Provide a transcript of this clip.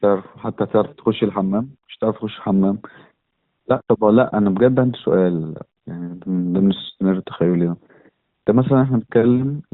تعرف حتى تعرف تخش الحمام مش تعرف تخش الحمام لا طب لا انا بجد عندي سؤال يعني من ضمن السيناريو التخيلي ده ده مثلا احنا بنتكلم